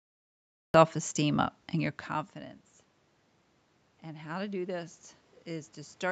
got self esteem up and your confidence and how to do this is to start